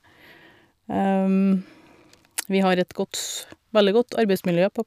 Vi har et godt veldig godt arbeidsmiljø på